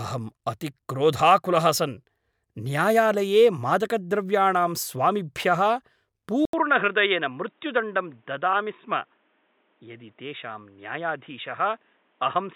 अहम् अतिक्रोधाकुलः सन् न्यायालये मादकद्रव्याणां स्वामिभ्यः पूर्णहृदयेन मृत्युदण्डं ददामि स्म यदि तेषां न्यायाधीशः अहं